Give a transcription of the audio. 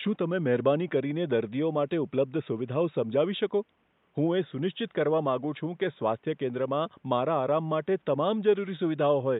શું તમે મહેરબાની કરીને દર્દીઓ માટે ઉપલબ્ધ સુવિધાઓ સમજાવી શકો? હું એ સુનિશ્ચિત કરવા માંગુ છું કે સ્વાસ્થ્ય કેન્દ્રમાં મારા આરામ માટે તમામ જરૂરી સુવિધાઓ હોય.